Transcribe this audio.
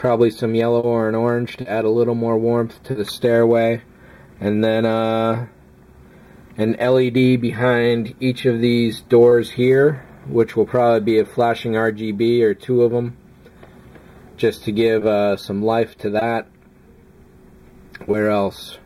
probably some yellow or an orange to add a little more warmth to the stairway, and then uh, an LED behind each of these doors here, which will probably be a flashing RGB or two of them, just to give uh, some life to that. Where else?